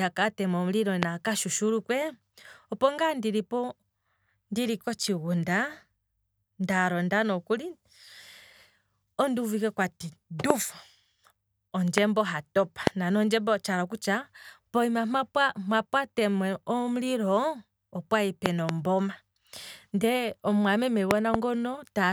aka teme omulilo, manga ngaa ndilipo ndili kotshigunda nda londa nokuli, onduuvu ike kwati nduuuf, ondjembo hatopa, nani ondjembo pooma mpa pwatemwa omulilo, opwali pena omboma, ndele omumwameme gona ngono